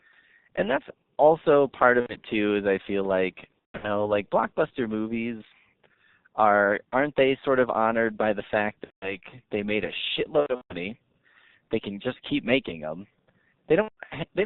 And that's also part of it too is I feel like I don't know, like blockbuster movies are aren't they sort of honored by the fact like they made a shitload of money. They can just keep making them. They don't they